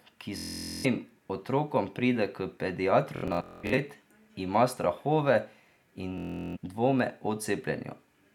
ki s svojim otrokom pride k pediatru na pregled, ima strahove in dvome o cepljenju.